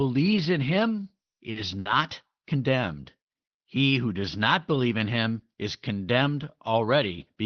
believes in him is not condemned. He who does not believe in him is condemned already